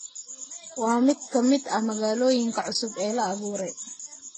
Waa mid ka mid ah magaalooyinka cusub ee la abuuray.